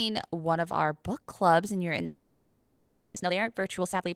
one of our book clubs and you're in us know. They aren't virtual, sadly,